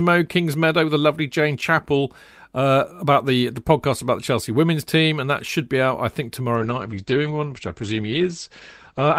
Mow Kings Meadow, the lovely Jane Chapel. Uh, about the the podcast about the Chelsea women's team, and that should be out, I think, tomorrow night if he's doing one, which I presume he is. Uh,